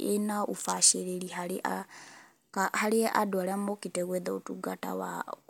ũbacĩrĩri harĩ andu arĩa mokĩte gwetha ũtungata